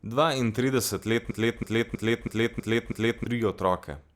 Dvaintridesetletni tri otroke.